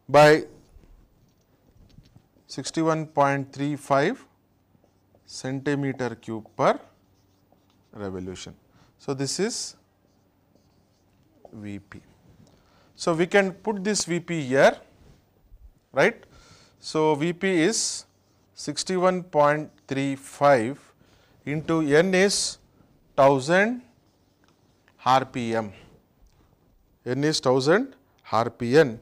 by 61.35 centimeter cube per revolution. So, this is Vp. So, we can put this Vp here right. So, Vp is 61.35 into N is 1000 RPM, N is 1000 RPM.